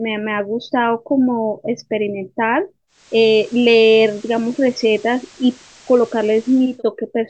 me, me ha gustado como experimentar, eh, leer, digamos, recetas y colocarles mi toque